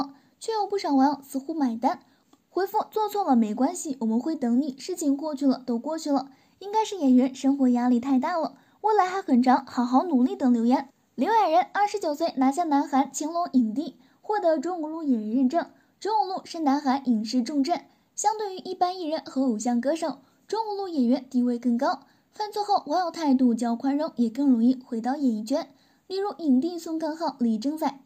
却有不少网友似乎买单，回复做错了没关系，我们会等你，事情过去了都过去了，应该是演员生活压力太大了，未来还很长，好好努力等留言。刘亚仁二十九岁拿下南韩青龙影帝，获得中五路演员认证，中五路是南韩影视重镇，相对于一般艺人和偶像歌手，中五路演员地位更高，犯错后网友态度较宽容，也更容易回到演艺圈。例如影帝宋康昊、李正宰